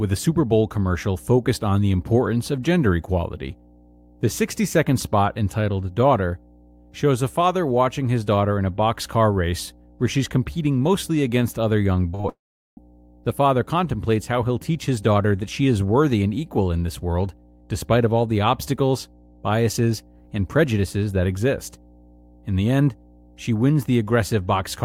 with a Super Bowl commercial focused on the importance of gender equality. The 60 second spot entitled Daughter shows a father watching his daughter in a boxcar race where she's competing mostly against other young boys. The father contemplates how he'll teach his daughter that she is worthy and equal in this world, despite of all the obstacles, biases, and prejudices that exist. In the end, she wins the aggressive boxcar